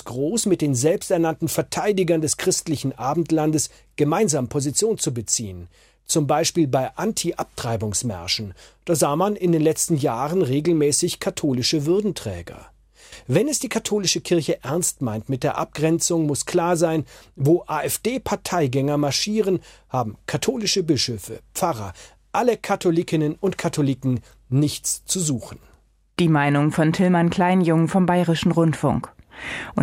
groß, mit den selbsternannten Verteidigern des christlichen Abendlandes gemeinsam Position zu beziehen, zum Beispiel bei Anti-Abtreibungsmärschen. Da sah man in den letzten Jahren regelmäßig katholische Würdenträger. Wenn es die katholische Kirche ernst meint mit der Abgrenzung, muss klar sein, wo AfD-Parteigänger marschieren, haben katholische Bischöfe, Pfarrer, alle Katholikinnen und Katholiken nichts zu suchen. Die Meinung von Tillmann Kleinjung vom Bayerischen Rundfunk.